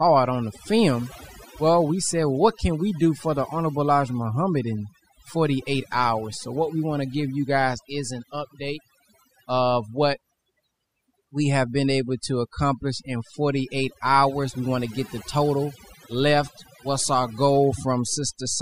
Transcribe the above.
saw it on the film well, we said, what can we do for the Honorable Elijah Muhammad in 48 hours? So, what we want to give you guys is an update of what we have been able to accomplish in 48 hours. We want to get the total left. What's our goal from Sister